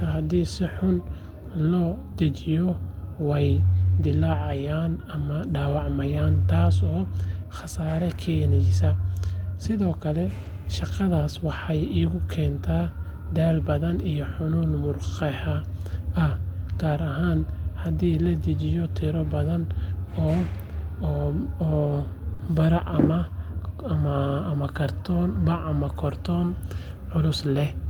haddii si xun loo dejiyo way dilaacayaan ama dhaawacmaya taasoo khasaare keeneysa. Sidoo kale, shaqadaas waxay igu keentaa daal badan iyo xanuun muruqyada ah gaar ahaan haddii la dejinayo tiro badan oo bac ah ama kartoono culus leh.